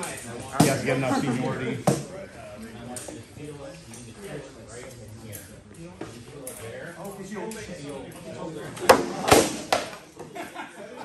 He has to get enough seniority.